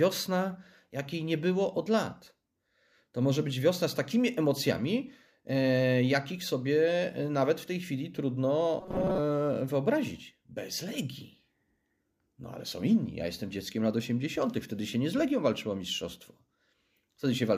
wiosna, jakiej nie było od lat. To może być wiosna z takimi emocjami, e, jakich sobie nawet w tej chwili trudno wyobrazić. Bez Legii. No ale są inni. Ja jestem dzieckiem lat 80. Wtedy się nie z Legią walczyło mistrzostwo. Wtedy się